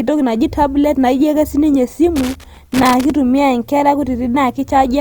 keji tablet, naakichaaji